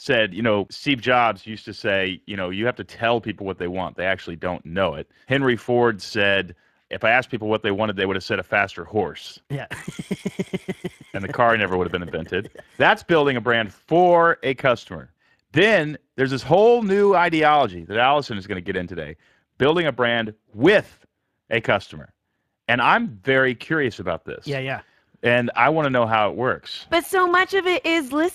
said, you know, Steve Jobs used to say, you know, you have to tell people what they want. They actually don't know it. Henry Ford said, if I asked people what they wanted, they would have said a faster horse. Yeah. and the car never would have been invented. That's building a brand for a customer. Then there's this whole new ideology that Allison is going to get in today building a brand with a customer. And I'm very curious about this. Yeah, yeah and I want to know how it works. But so much of it is